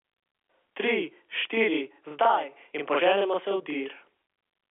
Tri, štiri, zdaj in poženemo se v dir.